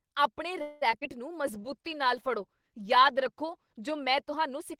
ਆਪਣੇ ਰੈਕੇਟ ਨੂੰ ਮਜ਼ਬੂਤੀ ਨਾਲ ਫੜੋ ਯਾਦ ਰੱਖੋ ਜੋ ਮੈਂ ਤੁਹਾਨੂੰ